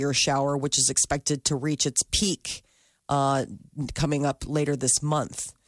shower, which is expected to reach its peak uh, coming up later this month.